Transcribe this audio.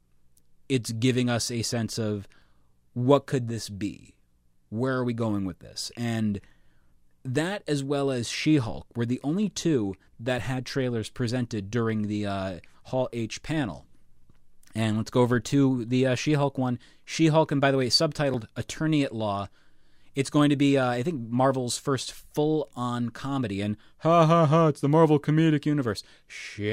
it's giving us a sense of what could this be where are we going with this? And that, as well as She Hulk, were the only two that had trailers presented during the uh, Hall H panel. And let's go over to the uh, She Hulk one. She Hulk, and by the way, subtitled Attorney at Law. It's going to be, uh, I think, Marvel's first full on comedy. And ha ha ha, it's the Marvel comedic universe. Shut